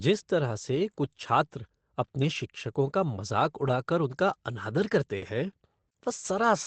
जिस तरह से कुछ छात्र अपने शिक्षकों का मजाक उड़ाकर उनका अनादर करते हैं, वह सरासर